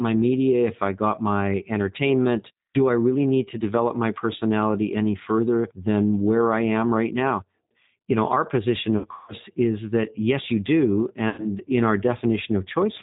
my media, if I got my entertainment, do I really need to develop my personality any further than where I am right now? You know, our position, of course, is that yes, you do. And in our definition of